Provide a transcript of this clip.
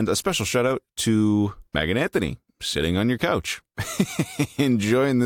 a special shout out to Megan Anthony sitting on your couch, enjoying